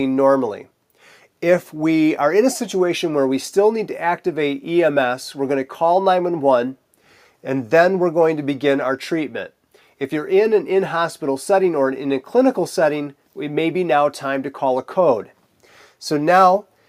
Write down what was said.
normally if we are in a situation where we still need to activate EMS, we're going to call 911 and then we're going to begin our treatment. If you're in an in-hospital setting or in a clinical setting, it may be now time to call a code. So now,